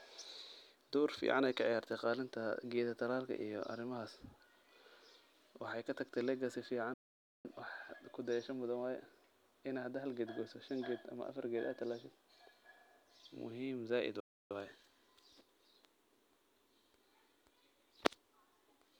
Door fiican ay ka ciyaartay kaalinta geedi talalka iyo arrimahan. Waxay katagtay legacy fiican wax ku dayashada mudada waay. Inaad hadda hal geed goyso, shan geed ama afar geed aad talaashid muhiim zaaid waay.